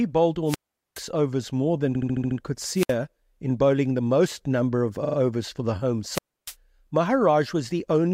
bowled overs more than Coetzee in bowling the most number of overs for the home Maharaj was the only